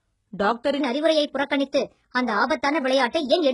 டாக்டரின் அறிவுரையை புறக்கணித்து அந்த ஆபத்தான விளையாட்டை ஏன்